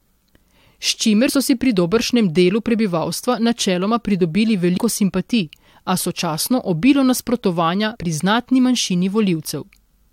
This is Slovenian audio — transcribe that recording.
S čimer so si pri dobršnem delu prebivalstva načeloma pridobili veliko simpatij, a sočasno obilo nasprotovanja pri znatni manjšini volilcev.